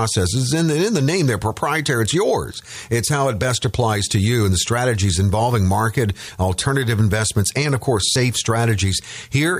processes. And in, in the name, they're proprietary. It's yours. It's how it best applies to you and the strategies involving market market, alternative investments, and of course, safe strategies. Here